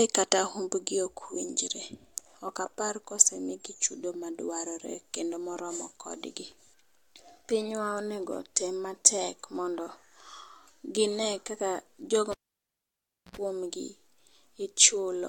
kata umbgi ok winjre okapar kosemige chudo madwarore kendo morome kodgi. pinywa onego otem matek mondo gine ni jogo kuomgi ichulo